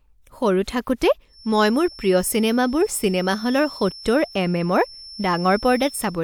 সৰু থাকোতে মই মোৰ প্ৰিয় চিনেমাবোৰ চিনেমা হলৰ সত্তৰ এমএম ৰ ডাঙৰ পৰ্দাত চাবলৈ